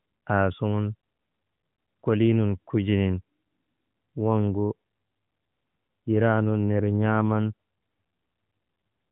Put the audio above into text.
koliinun kujinin waŋgu giraanun ner n̰aaman,